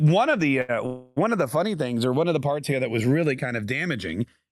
one of the uh, one of the funny things, or one of the parts here that was really kind of damaging,